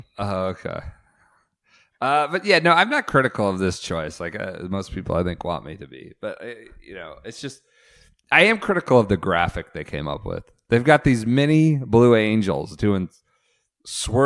Oh, okay. Uh, but yeah, no, I'm not critical of this choice. Like uh, most people, I think want me to be, but uh, you know, it's just I am critical of the graphic they came up with. They've got these mini blue angels doing swirlies